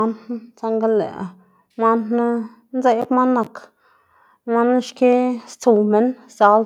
man knu, saꞌnga lëꞌ man knu ndzeꞌb man nak man xki stsuw minn, sdzalda